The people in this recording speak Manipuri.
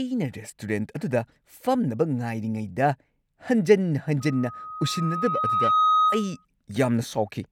ꯑꯩꯅ ꯔꯦꯁꯇꯨꯔꯦꯟꯠ ꯑꯗꯨꯗ ꯐꯝꯅꯕ ꯉꯥꯏꯔꯤꯉꯩꯗ, ꯍꯟꯖꯟ ꯍꯟꯖꯟꯅ ꯎꯁꯤꯟꯅꯗꯕ ꯑꯗꯨꯗ ꯑꯩ ꯌꯥꯝꯅ ꯁꯥꯎꯈꯤ ꯫